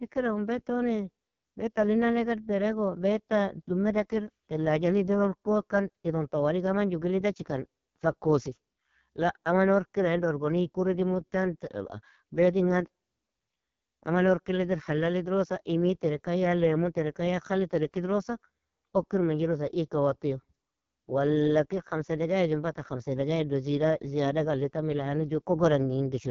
Hekir aun beatuni, beatt allinanne gadbeara igo? Beytta dumeda kir, tellajal idirr orkokan, iron tawalig aman jugil idachikan, fakkosi, la aman orrkira indo orgon igka ur idimnutan beadinga aman orkil idirr, halal idrosa, imit tereka, ya lemun tereka, ya khali terek idrosa, okir menjirosa igka watiu, walla kir خمسة دقايق in bata خمسة دقاق ido zieda_ziadag allitami lano juu kogor angi in gishir